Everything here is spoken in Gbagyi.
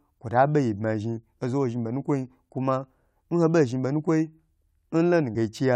kwo ta ba yi bmazhi ozawo zhn bonukwoyi nho bo zhi bonukwo haka ghiciya